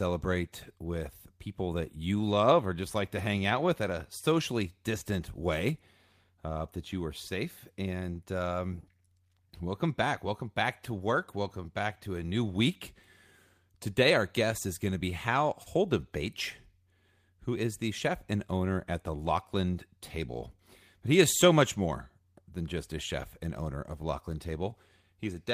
celebrate with people that you love or just like to hang out with at a socially distant way. Uh, that you are safe and um, welcome back. Welcome back to work. Welcome back to a new week. Today, our guest is going to be Hal Holden-Bache, who is the chef and owner at the Lockeland Table. But he is so much more than just a chef and owner of Lockeland Table. He's a